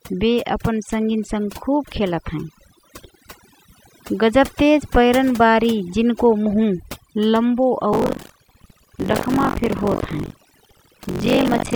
बे अपन संगिनसँग खुब खेलत हएँ । गजब तेज पैरनबारी जिनको मुँह लम्बो और डखमा फिर होत हएँ । जे